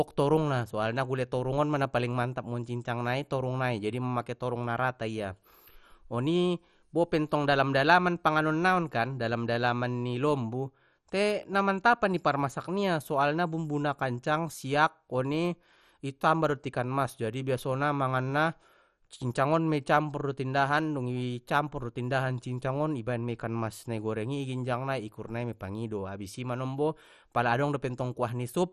gok torungna soalna gule torung on ma na paling mantab ngon cincang nai torung nai jadi mamake torung na rata ia oni bope ntong dalam dalaman panganon naon kan dalam dalaman ni lombu te na mantapan i par masak nia soalna bumbuna kancang siak oni itamba dot ikan mas jadi biasona manganna cincang on mei icampur dot indahan dung i campur dot indahan cincang on i baen mei ikan mas na i goreng i iginjang nai ikurnai mei i pangido abis i manombo pala adong dope ntong kuah ni sup.